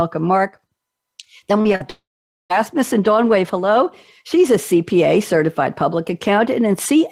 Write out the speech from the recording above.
Welcome, Mark. Then we have Rasmussen. Dawn, wave hello. She's a CPA, certified public accountant, and